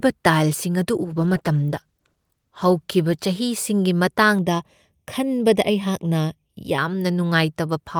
ꯇꯥꯏꯜꯁꯤꯡ ꯑꯗꯨ ꯎꯕ ꯃꯇꯝꯗ ꯍꯧꯈꯤꯕ ꯆꯍꯤꯁꯤꯡꯒꯤ ꯃꯇꯥꯡꯗ ꯈꯟꯕꯗ ꯑꯩꯍꯥꯛꯅ ꯌꯥꯝꯅ ꯅꯨꯡꯉꯥꯏꯇꯕ